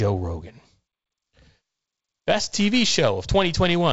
Joe Rogan. Best TV show of 2021